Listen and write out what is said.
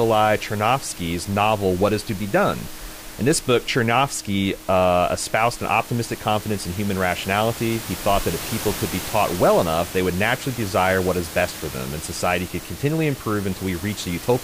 Nikolai Chernovsky's novel "What Is to Be Done," In this book, Chernovsky uh, espoused an optimistic confidence in human rationality. He thought that if people could be taught well enough, they would naturally desire what is best for them, and society could continually improve until we reach the utopian